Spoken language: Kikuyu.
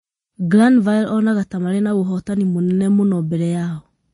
Glanville onaga ta marĩ na ũhootani mũnene mũno mbere yao.